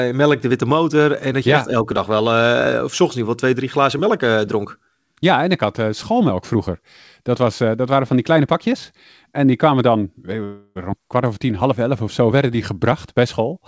melk de witte motor. En dat je echt elke dag wel, eh, of ochtends in ieder geval, twee, drie glazen melk eh, dronk. Ja, en ik had schoolmelk vroeger. Dat, was, dat waren van die kleine pakjes. En die kwamen dan rond kwart over tien, half elf of zo, werden die gebracht bij school.